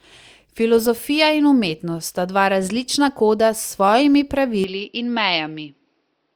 Filozofija in umetnost sta dva različna koda s svojimi pravili in mejami.